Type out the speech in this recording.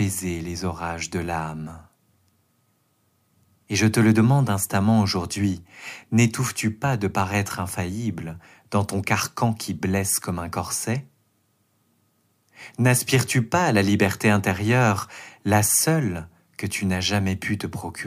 apaiser les orages de l'âme. Et je te le demande instamment aujourd'hui, n'étouffes-tu pas de paraître infaillible dans ton carcan qui blesse comme un corset N'aspires-tu pas à la liberté intérieure, la seule que tu n'as jamais pu te procurer